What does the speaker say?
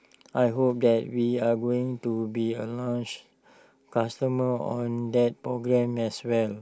I hope that we are going to be A launch customer on that program as well